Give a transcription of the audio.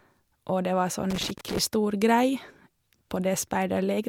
Og det var sånn skikkelig stor greie på det speiderlägret.